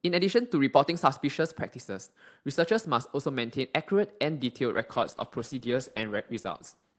in addition to reporting suspicious practices researchers must also maintain accurate and detailed records of procedures and results